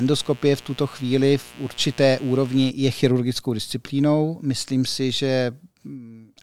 endoskopie v tuto chvíli v určité úrovni je chirurgickou disciplínou. Myslím si, že mm,